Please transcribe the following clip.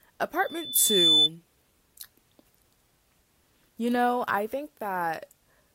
Apartment two you know, I think that